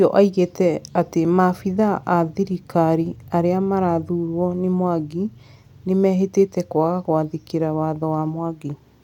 augĩte atĩ maafithaa a thirikari arĩa marathurũo nĩ mwangi nĩmehĩtĩte kwaga gwathĩkĩa watho wa mwangi